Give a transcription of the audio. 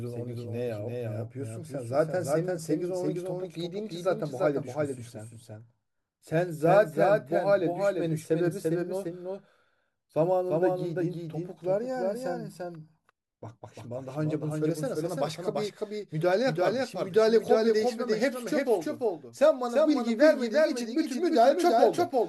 8 on on iki ne ya? Ne yapıyorsun sen? Zaten senin 8 on on iki topuk giydiğin için zaten bu hale düşmüşsün sen. Sen zaten bu hale düşmenin sebebi senin o Zamanında giydiğin topuklar yani sen bak bak şimdi bana daha önce bunu söylesene sana başka bir müdahale yapardık. Şimdi müdahale komple değiştirmem mi? Hepsi çöp oldu. Sen bana bilgi vermediğin için bütün müdahale çöp